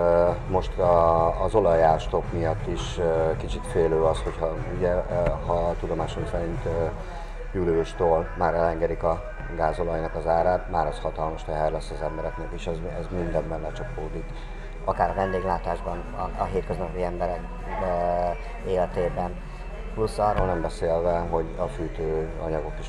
uh, most a, az olajástok miatt is uh, kicsit félő az, hogyha ugye, uh, ha tudomásom szerint uh, júliustól már elengedik a gázolajnak az árát, már az hatalmas teher lesz az embereknek, és ez, ez mindenben lecsapódik akár a vendéglátásban, a, a hétköznapi emberek e, életében plusz arról nem beszélve, hogy a fűtő anyagok is